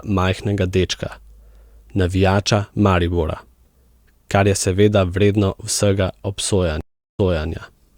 majhnega dečka, navijača Maribora, kar je seveda vredno vsega obsojanja.